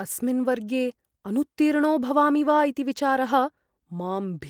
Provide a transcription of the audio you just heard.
अस्मिन् वर्गे अनुत्तीर्णो भवामि वा इति विचारः मां